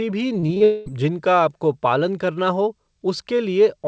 भी नियम जिनका आपको पालन करना हो, उसके लिए